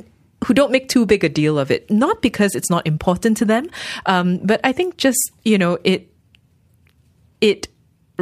who don't make too big a deal of it, not because it's not important to them, um, but I think just you know it it